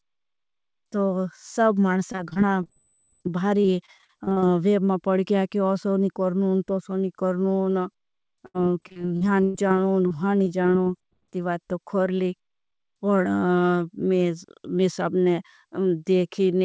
तो सब मानसा घणा भारी वेव मां पड़ी किया। कि आसोनी करनो तोसोनी करनो कि यहाँ नी जानो। नुहाँ नी जानो ती बात तो खर ली मैं सबने देखी